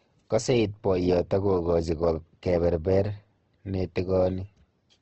Kaseiit boyot ak ko gaji keberber netigoni